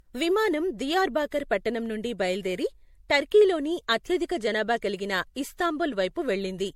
విమానం దియార్బాకర్ పట్టణం నుండి బయలుదేరి, టర్కీలోని అత్యధిక జనాభా కలిగిన ఇస్తాంబుల్ వైపు వెళ్లింది.